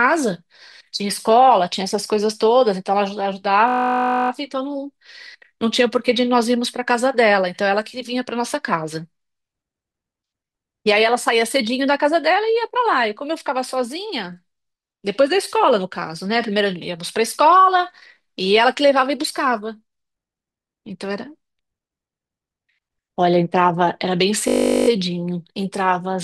casa. tinha escola, tinha essas coisas todas, então ela aju- ajudava, então não, não tinha porquê de nós irmos para casa dela, então ela que vinha para nossa casa. E aí ela saía cedinho da casa dela e ia para lá. E como eu ficava sozinha, depois da escola, no caso, né? Primeiro íamos para a escola e ela que levava e buscava. Então era, olha, entrava, era bem cedinho, entrava às